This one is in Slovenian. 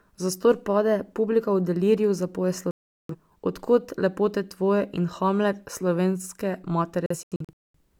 Zastor pade, publika v deliriju zapoje od kod lepote tvoje in Hamlet, slovenske matere sin.